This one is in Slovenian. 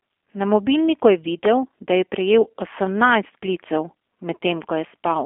Na mobilniku je videl, da je prejel osemnajst klicev, medtem ko je spal.